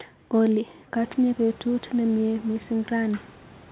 Olly, katinye betut nemnyee missing rani.